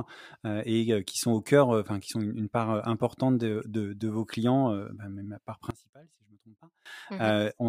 et qui sont au cœur, enfin qui sont une, part importante de, vos clients, bah, même la part principale si je me trompe pas. Mmh on